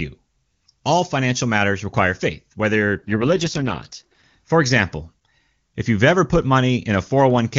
you. All financial matters require faith, whether you're religious or not. For example, if you've ever put money in a 401k,